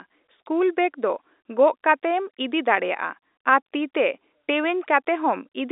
School bag ᱫᱚ ᱜᱚᱜ ᱠᱟᱛᱮ ᱮᱢ ᱤᱫᱤ ᱫᱟᱲᱮᱭᱟᱜᱼᱟ᱾ ᱟᱨ ᱛᱤᱛᱮ ᱴᱮᱣᱧ ᱠᱟᱛᱮ ᱦᱚᱸᱢ ᱤᱫᱤ